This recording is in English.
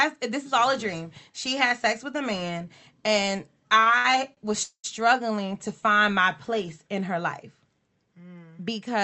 this is all a dream. She had sex with a man, and I was struggling to find my place in her life mm. because